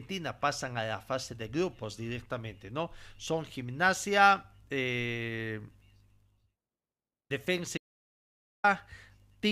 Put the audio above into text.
Argentina pasan a la fase de grupos directamente, ¿no? Son Gimnasia, eh, Defensa